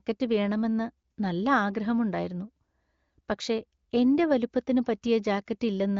jacket വേണമെന്ന് നല്ല ആഗ്രഹമുണ്ടായിരുന്നു പക്ഷേ എന്റെ വലിപ്പത്തിന് പറ്റിയ ജാക്കറ്റ് ഇല്ലെന്ന്